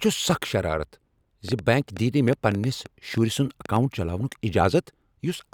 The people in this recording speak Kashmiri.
چُھ سکھ شرارتھ ز بنٛک دِیہ نہٕ مےٚ پنٛنس شُرۍ سنٛد اکاونٹ چلاونُک اجازت یُس